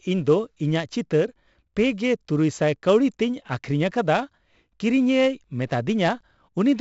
ᱤᱧ ᱫᱚ ᱤᱧᱟᱜ ᱪᱤᱛᱟᱹᱨ ᱓᱖᱐᱐ ᱠᱟᱹᱣᱰᱤ ᱛᱮᱧ ᱟᱹᱠᱷᱨᱤᱧ ᱟᱠᱟᱫᱟ ᱾ ᱠᱤᱨᱤᱧᱤᱭᱟᱹᱭ ᱢᱮᱛᱟᱫᱤᱧᱟ ᱩᱱᱤ